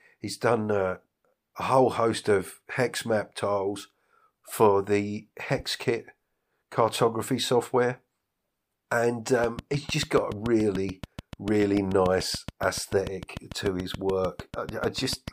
He's done a, uh, a whole host of hex map tiles for the HexKit cartography software, and um, he's just got a really, really nice aesthetic to his work. I, I just